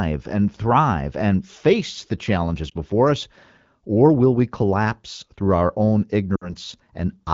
and thrive and face the challenges before us, or will we collapse through our own ignorance and